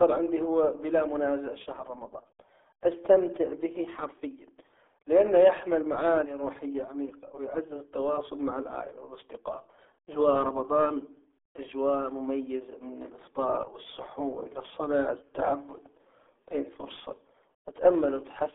عندي هو بلا منازع شهر رمضان استمتع به حرفيًا لانه يحمل معاني روحية عميقة ويعزز التواصل مع العائلة والاصدقاء أجواء رمضان اجواء مميزة من الافطار والسحور الى الصلاة والتعبد يعطيني فرصة اتأمل أتحسس